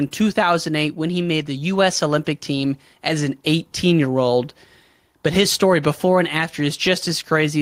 in 2008 when he made the U.S. Olympic team as an 18 year old. But his story before and after is just as crazy,